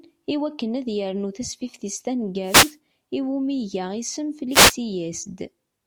i wakken ad yernu tasfift-is taneggarut, iwumi iga isem Fliksi-as-d.